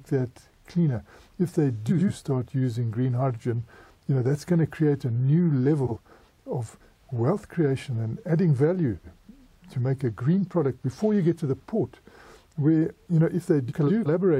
that cleaner? If they do start using green hydrogen, you know, that's going to create a new level of wealth creation and adding value to make a green product before you get to the port where, you know, if they do collaborate